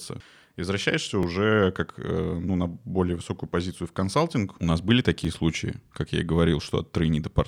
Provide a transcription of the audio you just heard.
и возвращаешься уже как э, ну, на более высокую позицию в консалтинг. У нас были такие случаи, как я и говорил, что от трейни до